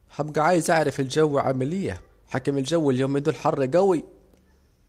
هبجى عايز اعرف الجو عامل ايه، حكم اليومين دول الجو حر جوي